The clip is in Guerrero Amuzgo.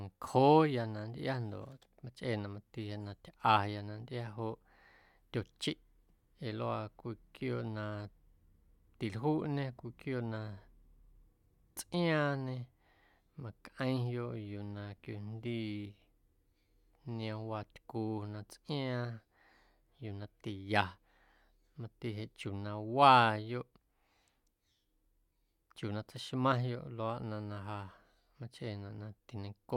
ncjooya na nntꞌia ndoꞌ machꞌeenaꞌ mati jeꞌ na tyꞌaya quia na nntꞌia joꞌ tyochiꞌ ee luaa cwii quiooꞌ na tiljuꞌñe, cwii quiooꞌ na tsꞌiaaⁿñe macꞌeⁿyoꞌ yuu na quiojndii niomwaa tycu na tsꞌiaaⁿ yuu na tiya mati jeꞌ chiuu na waayoꞌ, chiuu na tseixmaⁿyoꞌ luaaꞌ ꞌnaⁿ na ja machꞌeenaꞌ na tineiⁿncooꞌ